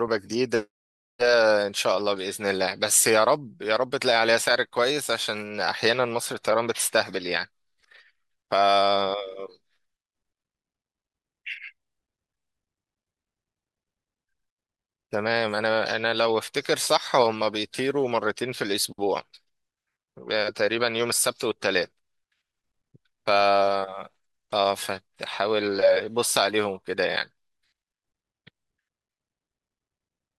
جديدة آه، إن شاء الله بإذن الله بس يا رب يا رب تلاقي عليها سعر كويس عشان أحيانا مصر الطيران بتستهبل يعني ف تمام انا انا لو افتكر صح هما بيطيروا مرتين في الاسبوع آه، تقريبا يوم السبت والثلاث ف اه فتحاول بص عليهم كده يعني